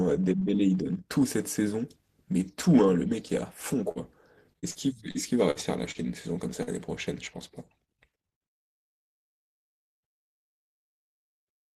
Dembélé il donne tout cette saison, mais tout, hein, le mec est à fond, quoi. Est-ce qu'il est-ce qu'il va réussir à lâcher une saison comme ça l'année prochaine? Je pense pas.